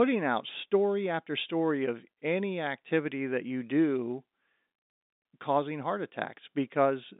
putting out story after story of any activity that you do causing heart attacks because